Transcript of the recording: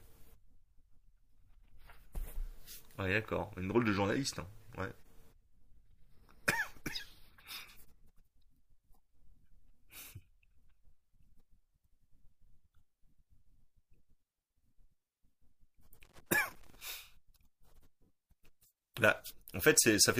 Ouais, d'accord. Une drôle de journaliste, hein. Ouais. Là, en fait, c'est- ça fait